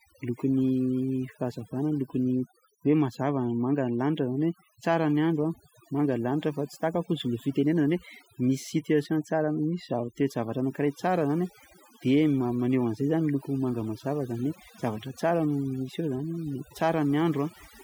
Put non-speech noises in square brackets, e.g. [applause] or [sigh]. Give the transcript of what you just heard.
lokon'ny fahazavana, lokon'ny [noise] hoe mazava manga ny lanitra zany hoe tsara ny andro a, manga ny lanitra [noise] fa tsy takako hozy le fitenenana zany hoe misy situation tsara na misy toe-javatra anankiray tsara zany de ma- maneho an'zany ny loko manga mazava zany hoe zavatra tsara no misy eo zany hoe tsara ny andro a,